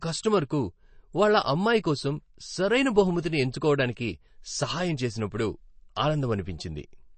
కస్టమర్కు వాళ్ళ అమ్మాయి కోసం సరైన బహుమతిని ఎంచుకోవడానికి సహాయం చేసినప్పుడు ఆనందమనిపించింది.